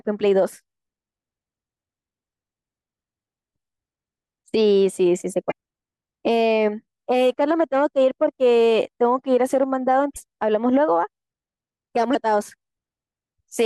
en Play dos. Sí, sí, sí, sé cuál Eh, eh, Carlos, me tengo que ir porque tengo que ir a hacer un mandado, entonces hablamos luego, ¿va? Quedamos empatados.